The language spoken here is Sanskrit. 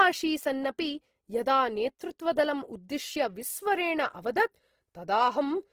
सन्नपि यदा नेतृत्वदलम् उद्दिश्य विस्वरेण अवदत् तदाहं